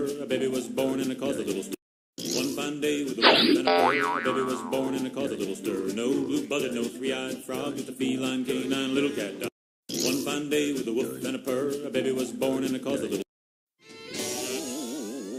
a baby was born in a cause a little stir. One fine day with a wind and a purr, a baby was born in a cause a little stir. No blue buzzard, no three-eyed frog, just a feline canine little CatDog. One fine day with a woof and a purr, a baby was born in a cause a little